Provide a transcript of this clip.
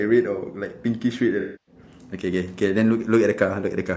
red or like pinkish red okay okay okay then look look at the car look at the